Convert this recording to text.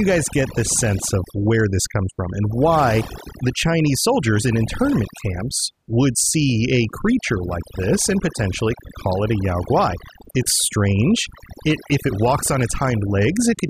guys get this sense of where this comes from and why the Chinese soldiers in internment camps would see a creature like this and potentially call it a Yao Guai. It's strange. It if it walks on its hind legs, it could